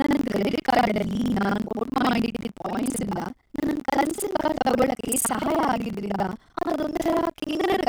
ನನ್ ಕ್ರೆಡಿಟ್ ಕಾರ್ಡಲ್ಲಿ ನಾನ್ ಒಟ್‌ಮಾಡಿಟ್ಟಿದ್‌ ಪಾಯಿಂಟ್ಸಿಂದ ನನ್ ಕನ್ಸಿನ್ ಕಾರ್ ತಗೊಳಕ್ ಸಹಾಯ ಆಗಿದ್ರಿಂದ ಅದೊಂಥರ ಕಿನ್ನರ